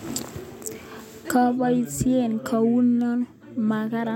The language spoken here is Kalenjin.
Keboisie kouni makaran